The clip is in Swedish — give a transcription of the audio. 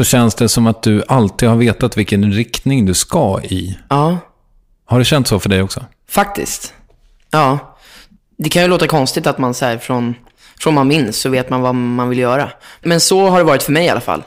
känns det som att du alltid har vetat vilken riktning du ska i. Ja. Har det känts så för dig också? Faktiskt. Ja. Det kan ju låta konstigt att man säger från, från man minns så vet man vad man vill göra. Men så har det varit för mig i alla fall.